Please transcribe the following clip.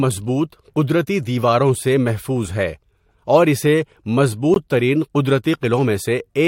مضبوط قدرتی دیواروں سے محفوظ ہے اور اسے مضبوط ترین قدرتی قلعوں میں سے